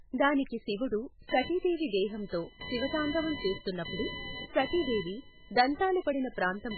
దానికి శివుడు సతీదేవి దేహంతో శివతాండవం చేస్తున్నప్పుడు సతీదేవి దంతాలు పడిన ప్రాంతం